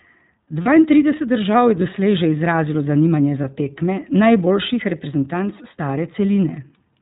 Dvaintrideset držav je doslej že izrazilo zanimanje za tekme najboljših reprezentanc stare celine.